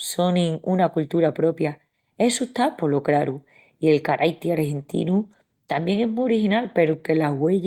sonin una coltura propia, essu está polo craru, i el caraiti argentinu tamién es mu original peru que la huélliga